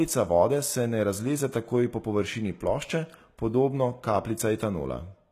vode se ne razleze takoj po površini plošče, podobno kaplica etanola.